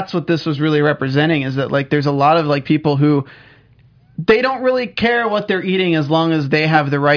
what this was really representing is that like there's a lot of like people who they don't really care what they're eating as long as they have the right